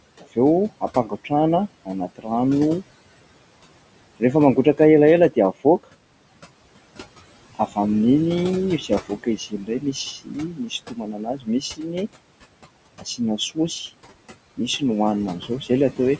avy eo ampangotrahana ao anaty rano. Rehefa mangotraka elaela de avoaka, avy amin'iny izy avoaka izy iny ndray misy ny isintomana anazy. Misy ny asiana saosy, misy ny hohanina am'zao, zay le atao hoe